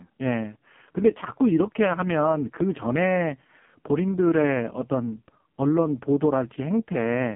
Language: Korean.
예. 근데 자꾸 이렇게 하면 그 전에 본인들의 어떤 언론 보도랄지 행태